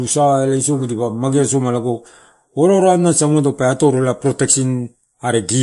sa isogu dipa magea soma lago ora oran asa pe atoro ela protation are give